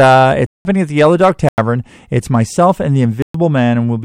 uh, it's happening at the Yellow Dog Tavern. It's myself and the Invisible Man, and we'll be